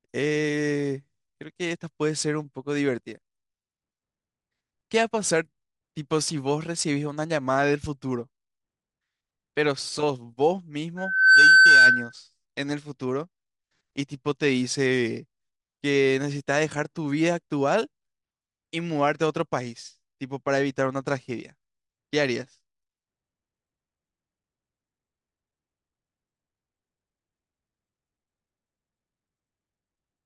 Eh, creo que esta puede ser un poco divertida. ¿Qué va a pasar, tipo, si vos recibís una llamada del futuro, pero sos vos mismo 20 años en el futuro? y tipo te dice que necesitas dejar tu vida actual y mudarte a otro país, tipo para evitar una tragedia. ¿Qué harías?